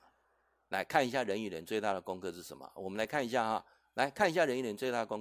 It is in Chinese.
来看一下人与人最大的功课是什么？我们来看一下哈。来看一下人与人最大的功